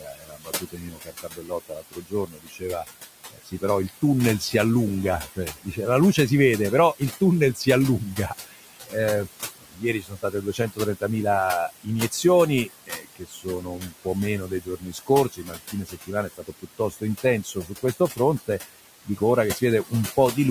era battuto in Cartabellotta l'altro giorno, diceva eh, sì, però il tunnel si allunga, cioè dice, la luce si vede, però il tunnel si allunga. Eh, ieri ci sono state 230.000 iniezioni, eh, che sono un po' meno dei giorni scorsi, ma il fine settimana è stato piuttosto intenso su questo fronte. Dico ora che si vede un po' di